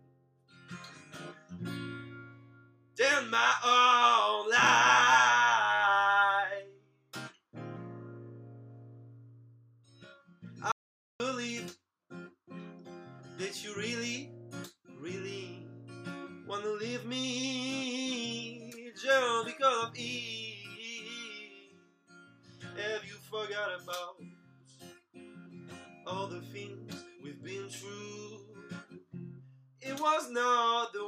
Than my own life. believe that you really, really wanna leave me just because of it. Have you forgot about all the things we've been through? It was not the